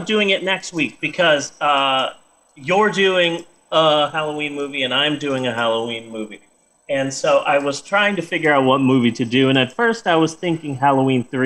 doing it next week because uh, you're doing a Halloween movie and I'm doing a Halloween movie. And so I was trying to figure out what movie to do. And at first I was thinking Halloween 3,